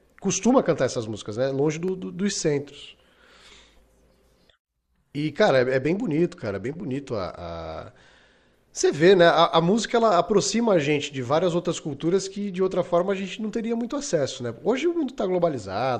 costuma cantar essas músicas, né? Longe do- do- dos centros. E, cara, é, é bem bonito, cara. É bem bonito a, a- Você vê, né? A, a música ela aproxima a gente de várias outras culturas que de outra forma a gente não teria muito acesso, né? Hoje o mundo está globalizado,